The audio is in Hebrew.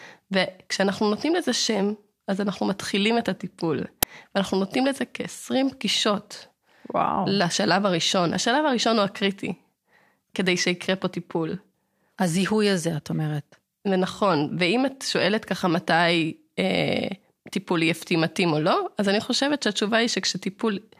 וכשאנחנו נותנים לזה שם, אז אנחנו מתחילים את הטיפול. ואנחנו נותנים לזה כ-20 פגישות. וואו. לשלב הראשון. השלב הראשון הוא הקריטי, כדי שיקרה פה טיפול. הזיהוי הזה, את אומרת. ונכון, ואם את שואלת ככה מתי אה, טיפול EFT מתאים או לא, אז אני חושבת שהתשובה היא שכשטיפול